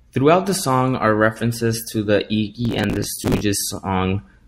Throughout the song are references to the Iggy and the Stooges song,